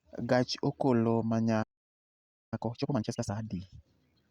gach okolo ma nyako chopo manchester saa adi